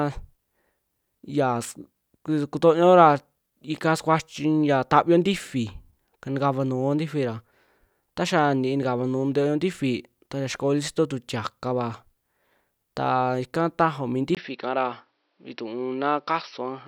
yaa- su kutonio ra ika sukuachio ya taviio ntifi ntakavaa nuuo mi ntifira taxaa ntii ntaka nuu too ntifi. ta xaa koo listo tu tiakava ta ika tajao mi ntifi ikara vintuu na kasua,